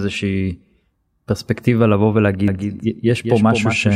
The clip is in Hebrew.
איזושהי פרספקטיבה לבוא ולהגיד יש פה משהו